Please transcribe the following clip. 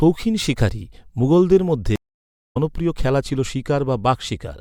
শৌখিন শিকারী, মুঘলদের মধ্যে জনপ্রিয় খেলা ছিল শিকার বা বাঘ শিকার।